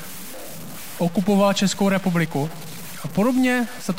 okupoval Českou republiku. A podobně se to